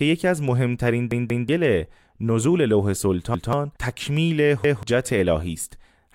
یکی از مهمترین دلایل نزول لوح سلطان تکمیل حجت الهی است